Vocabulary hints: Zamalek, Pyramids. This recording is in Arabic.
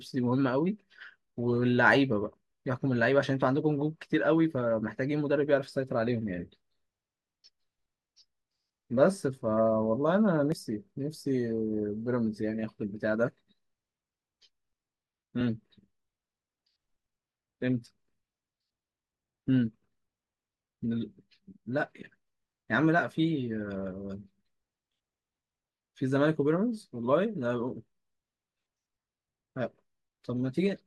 اللبس دي مهمه قوي واللعيبه بقى يحكم اللعيبه عشان انتوا عندكم جوب كتير قوي فمحتاجين مدرب يعرف يسيطر عليهم يعني بس فا والله انا نفسي نفسي بيراميدز يعني ياخد البتاع ده امم امتى امم نل- لا يا عم لا في آه، في زمالك وبيراميدز والله لا لا. طب ما تيجي